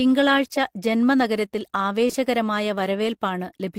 തിങ്കളാഴ്ച ജന്മനഗരത്തിൽ ആവേശകരമായ വരവേൽപ്പാണു